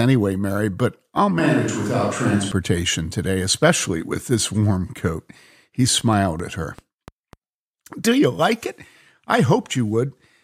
anyway, Mary, but I'll manage without transportation today, especially with this warm coat. He smiled at her. Do you like it? I hoped you would.